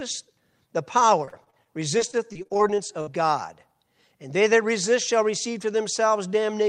the power resisteth the ordinance of God, and they that resist shall receive to themselves damnation